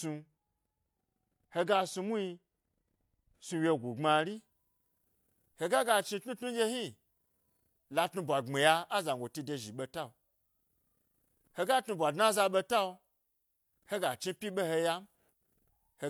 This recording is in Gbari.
snu, hega snu muhni snu yegu gbmari hega ga chni tnu tnu n ɗye hni la tnu ɓwa gbmiya ė azangoti dozhi ɓeta hega tnuba dna aza ɓeta hega chni pyi ɓehe yam,